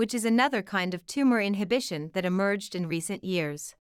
which is another kind of tumor inhibition that emerged in recent years.